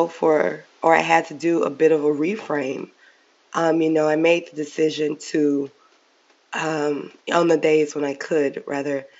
for, or I had to do a bit of a reframe. Um, you know, I made the decision to, um, on the days when I could, rather